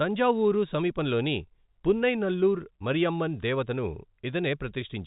తంజావూరు సమీపంలోని పున్నైనల్లూర్ మరియమ్మన్ దేవతను ఇతనే ప్రతిష్ఠించారు.